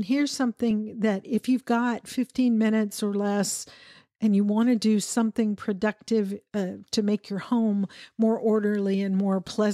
here's something that if you've got 15 minutes or less, and you want to do something productive uh, to make your home more orderly and more pleasant